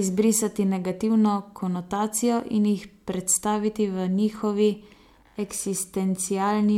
izbrisati negativno konotacijo in jih predstaviti v njihovi eksistencialni